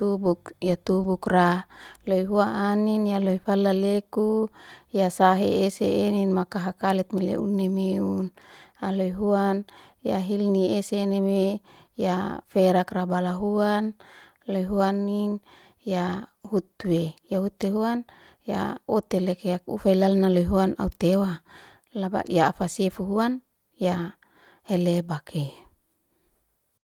tubuk, ya tubukra loy hua anin ya loy fala leku ya sahe ese enin maha maha kalet meleo uni meun, haloy huan ya hilni esenime ya ferakra bala huan, loy huan anin ya hutwe, ya huti huan ya uti lek yak ufay lalnal loy huan au tewa laba ya afa sefu huan ya heley bake.